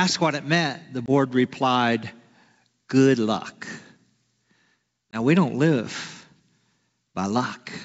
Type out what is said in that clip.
asked what it meant, the board replied, Good luck. Now, we don't live by luck,